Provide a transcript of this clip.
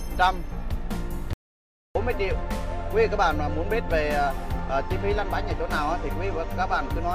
740 triệu quý vị các bạn mà muốn biết về à, chi phí lăn bánh ở chỗ nào thì quý vị các bạn cứ nói